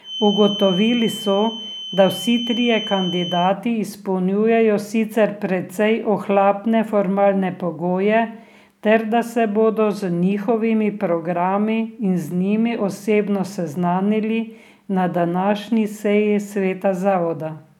Ugotovili so, da vsi trije kandidati izpolnjujejo sicer precej ohlapne formalne pogoje ter da se bodo z njihovimi programi in z njimi osebno seznanili na današnji seji sveta zavoda.